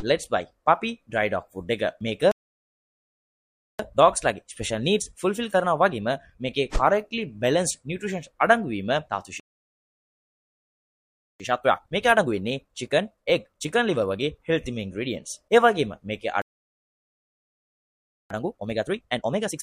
lettuce බයි පපි ඩ්‍රයිඩක් food එක මේක Docs ලගේ ස්පේෂල් නීට් ෆුල්ෆිල් කරන වගේම මේකේ කරෙක්ලි බැලන්ස් නිියටෂන්ස් අඩංගුවීම තාතු ශිෂත්වයක් මේක අඩංගුවෙන්නේ චිකන් එක් චිකන් ලිව වගේ හෙල්තිම ඉන්ග්‍රඩියන්ස් ඒවගේම මේක අඩංගු ඔමෙග3 ඇන් ඔමෙග6